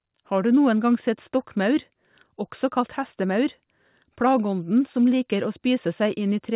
Har du noen gang sett stokkmaur, også kalt hestemaur, plageånden som liker å spise seg inn i